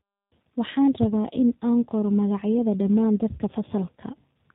Waxaan rabaa in aan qoro magacyada dhammaan dadka fasalka